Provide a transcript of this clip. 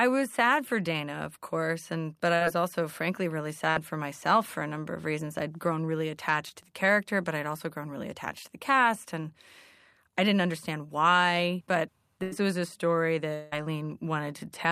I was sad for Dana, of course, and but I was also frankly really sad for myself for a number of reasons. I'd grown really attached to the character, but I'd also grown really attached to the cast and I didn't understand why, but this was a story that Ilene wanted to